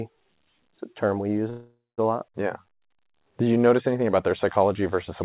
It's a term we use a lot. Yeah. Did you notice anything about their psychology versus someone buying at like the